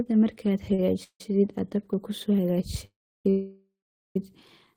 markad hagajisid ad dabka kusohagajisid